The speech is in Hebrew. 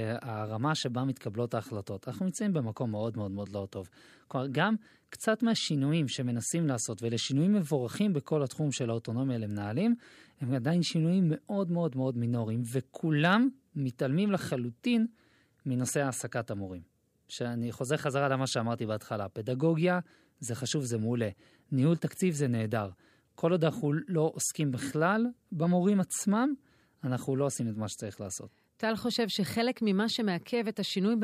הרמה שבה מתקבלות ההחלטות. אנחנו נמצאים במקום מאוד מאוד מאוד לא טוב. כלומר, גם קצת מהשינויים שמנסים לעשות, ואלה שינויים מבורכים בכל התחום של האוטונומיה למנהלים, הם עדיין שינויים מאוד מאוד מאוד מינוריים, וכולם מתעלמים לחלוטין מנושא העסקת המורים. שאני חוזר חזרה למה שאמרתי בהתחלה, פדגוגיה זה חשוב, זה מעולה, ניהול תקציב זה נהדר. כל עוד אנחנו לא עוסקים בכלל במורים עצמם, אנחנו לא עושים את מה שצריך לעשות. טל חושב שחלק ממה שמעכב את השינוי